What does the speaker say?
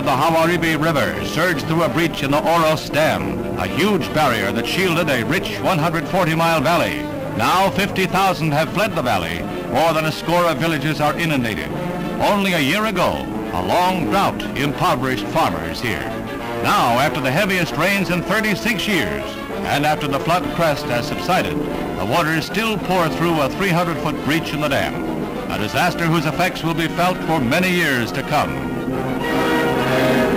of the Jaguaribe River surged through a breach in the Oros Dam, a huge barrier that shielded a rich 140-mile valley. Now 50,000 have fled the valley. More than a score of villages are inundated. Only a year ago, a long drought impoverished farmers here. Now, after the heaviest rains in 36 years, and after the flood crest has subsided, the waters still pour through a 300-foot breach in the dam, a disaster whose effects will be felt for many years to come.